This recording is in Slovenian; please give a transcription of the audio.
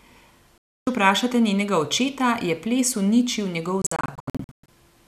vprašate njenega očeta, je ples uničil njegov zakon.